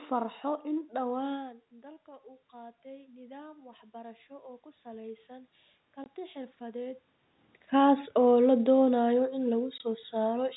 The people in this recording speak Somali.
farxo in dhawaan dalka uu qaatay nidaam waxbarasho oo ku salaysan karti-xirfadeed kaas oo la doonayo in lagu soo saaro